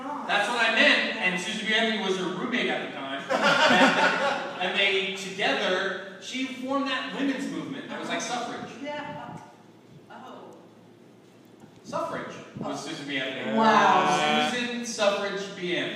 Ross. That's what I meant. And Susan B. Anthony was her roommate at the time. and, they together she formed that women's movement that was like suffrage. Yeah. Suffrage with oh. Susan B. Anthony. Wow. Susan Suffrage B. Anthony.